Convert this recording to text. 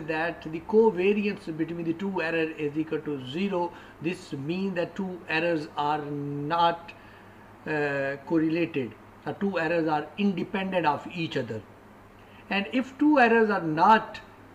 that the covariance between the two error is equal to zero. This means that two errors are not uh, correlated. The two errors are independent of each other. And if two errors are not